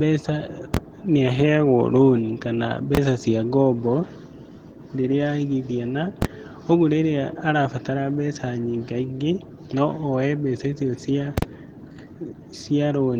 mbeca nĩ aheagwo loan kana mbeca cia ngombo rĩrĩa aigithia. Na, ũguo rĩrĩa arabatara mbeca nyingaingĩ, no oe mbeca icio cia loan,